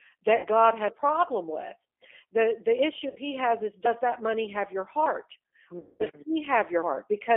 that God has a problem with. The, the issue he has is does that money have your heart? does mm-hmm. he have your heart? Because